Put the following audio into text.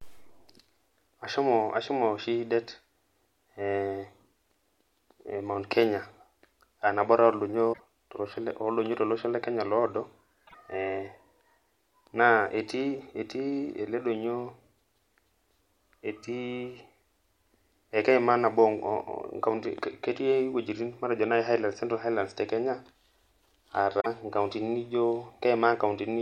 Ashomo oshi det ee Mount Kenya aa nabo taa oo ldonyio tolosho Kenya oodo naa etii ele donyio etii ekeimaa iwuejitin nijo Highlands te Kenya ncountiny naaijo